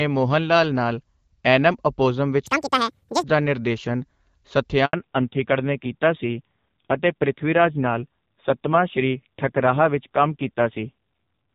ਮੋਹਨਲਾਲ ਨਾਲ ਐਨਮ ਐਪੋਜ਼ੁਮ ਵਿੱਚ ਕੰਮ ਕੀਤਾ ਹੈ, ਜਿਸ ਦਾ ਨਿਰਦੇਸ਼ਨ ਸੱਥਯਾਨ ਅੰਥਿਕੜ ਨੇ ਕੀਤਾ ਸੀ ਅਤੇ ਪ੍ਰਿਥਵੀਰਾਜ ਨਾਲ ਸੱਤਮਾ ਸ੍ਰੀ ਠੱਕਰਾਹਾ ਵਿੱਚ ਕੰਮ ਕੀਤਾ ਸੀ।